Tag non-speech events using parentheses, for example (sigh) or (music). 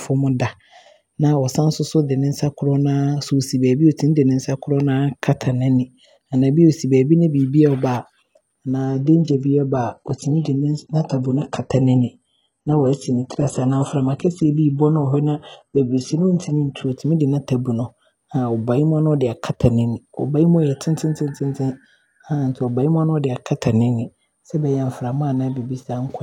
fam da, na ɔsane nso de ne nsa korɔ naa nso sɛ ɔsi baabi a, ɔtumi de ne nsa korɔ noaa kata n'ani anaa bia ɔsi baabi na biibi ɔɔba a, anaa danger bi ɔɔba a ɔtumi de ne ntabu no kata n'ani na waasi ne tiri ase anaasɛ sɛ mframa kɛseɛ bi ɛɛba na baabi a ɔsi no ɔntumi ntu a, ɔtumi de n'aataban no (hesitation) ɔbae mu a na ɔde aakata n'ani. Ɔbae mu a ɛyɛ tententen (hesitation) nti ɔbae mu a na ɔde aakata n'ani sɛdeɛ ɛbɛyɛ a mframa anaa biibi nhyɛda nkɔ